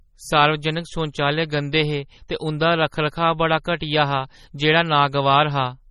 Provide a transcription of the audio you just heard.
सार्वजनक शौचालय गंदे हे ते उंʼदा रक्ख-रखाऽ बड़ा घटिया हा, जेह्ड़ा नागवार हा।